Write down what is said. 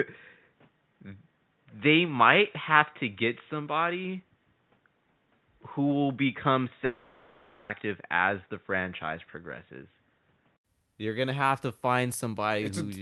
they might have to get somebody who will become sexually attractive as the franchise progresses. You're gonna have to find somebody it's who a,